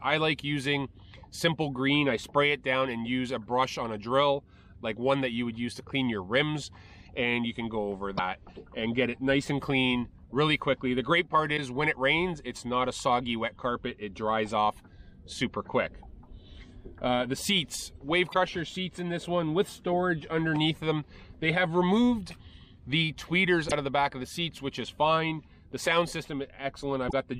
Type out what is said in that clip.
I like using simple green. I spray it down and use a brush on a drill, like one that you would use to clean your rims, and you can go over that and get it nice and clean really quickly. The great part is when it rains, it's not a soggy wet carpet. It dries off super quick. Uh, the seats, Wave Crusher seats in this one with storage underneath them. They have removed the tweeters out of the back of the seats, which is fine. The sound system is excellent. I've got the